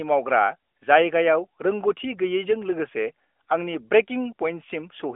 मावग्रा जायगायाव रोंग'थि गैयैजों लोगोसे आंनि ब्रेकिं पइन्टसिम